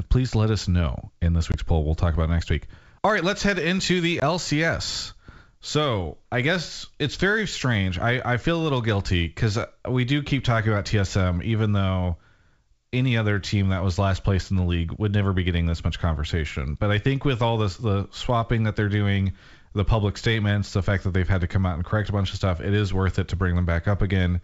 please let us know in this week's poll. We'll talk about next week. All right, let's head into the LCS. So I guess it's very strange. I, I feel a little guilty because uh, we do keep talking about TSM, even though any other team that was last place in the league would never be getting this much conversation. But I think with all this the swapping that they're doing, the public statements, the fact that they've had to come out and correct a bunch of stuff, it is worth it to bring them back up again.